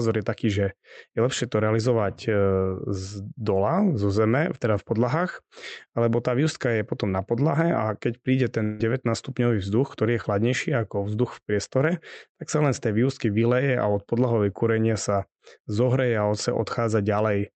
názor je taký, že je lepšie to realizovať eh, z dola, zo zeme, teda v podlahách, alebo tá výustka je potom na podlahe a keď príde ten 19-stupňový vzduch, ktorý je chladnejší ako vzduch v priestore, tak sa len z tej výustky vyleje a od podlahovej kúrenia sa zohreje a od sa odchádza ďalej